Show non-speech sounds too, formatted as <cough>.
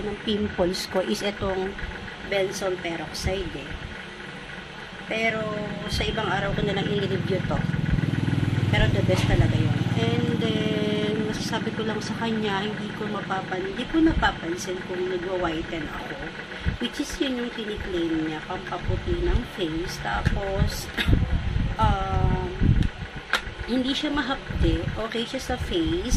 ng pimples ko is itong benzoyl peroxide eh. Pero sa ibang araw ko na lang i-review to. Pero the best talaga yun. And then, masasabi ko lang sa kanya, hindi ko mapapan, hindi ko napapansin kung nagwa-whiten ako. Which is yun yung kiniklaim niya, pampaputi ng face. Tapos, <coughs> um, hindi siya mahapde. Okay siya sa face,